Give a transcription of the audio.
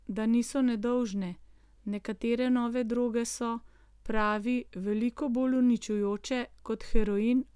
da niso nedolžne, nekatere nove droge so, pravi, veliko bolj uničujoče, kot heroin